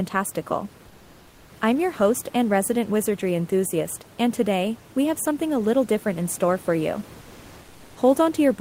fantastical. I'm your host and resident wizardry enthusiast, and today, we have something a little different in store for you. Hold on to your